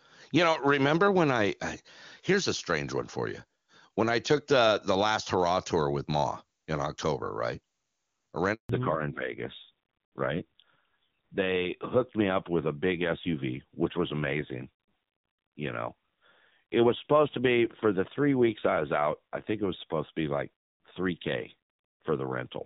You know, remember when I, I here's a strange one for you. When I took the the last hurrah tour with Ma in October, right? I rented mm-hmm. the car in Vegas, right? They hooked me up with a big SUV, which was amazing. You know, it was supposed to be for the three weeks I was out, I think it was supposed to be like 3K for the rental.